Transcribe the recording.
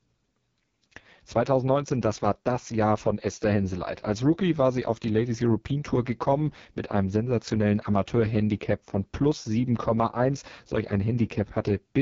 2019, das war das Jahr von Esther Henseleit. Als Rookie war sie auf die Ladies European Tour gekommen mit einem sensationellen Amateur-Handicap von plus 7,1. Solch ein Handicap hatte